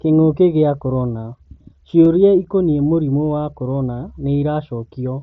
kĩng'ũki gĩa Korona: Cioria ikoniĩ mũrimũ wa Korona nĩiracokio.